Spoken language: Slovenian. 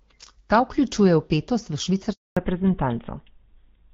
Ta vključuje vpetost v švicarsko reprezentanco.